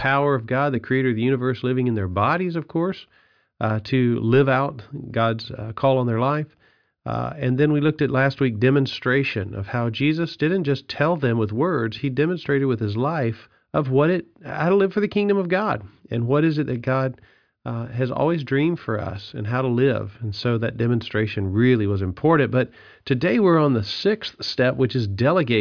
power of God, the creator of the universe, living in their bodies, of course, uh, to live out God's uh, call on their life. Uh, and then we looked at last week demonstration of how Jesus didn't just tell them with words, he demonstrated with his life of what it how to live for the kingdom of God and what is it that God uh, has always dreamed for us and how to live. And so that demonstration really was important. But today we're on the sixth step, which is delegation.